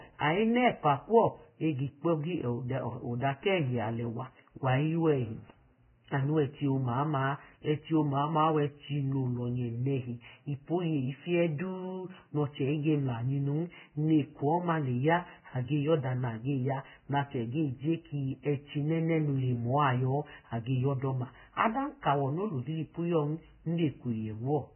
ayi nẹ ẹpa kuwọ ebekpọ bi o̱da alẹwa wayi yọ ẹchi arnu wẹchi oma oma, echi oma ọma owechi no lọnyẹ nẹchi ipu oyeyi fye du nochẹ ige mlanyi nun, neko ọma leya age yọda nageya nachẹ geje ku, echi nenenu lemọ a yọ, age yọda ọma, aankawọ no lolulipu yọ neko leyẹ awọ.